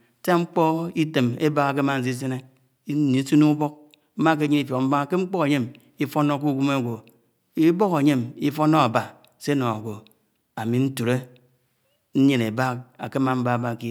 sìá nkpọ itém ébák ákẹ mmó asisiné ámị ṇsinésiṇ úbọk mmáke yie ifíọk mbáhá ké nkpọ áyém ifọnọ ké ugwém agwọ ibọk áyem ífóṇọ ífoṇọ abá se eno agwo ami ntule nyene ebak ake mma baba ke